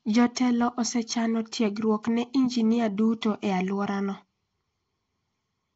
Jotelo osechano tiegruok ne injinia duto e alworano.